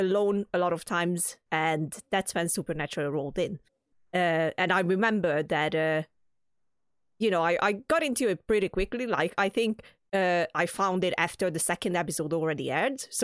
alone a lot of times, and that's when Supernatural rolled in. Uh, and I remember that, uh, you know, I, I got into it pretty quickly. Like, I think uh, I found it after the second episode already aired, so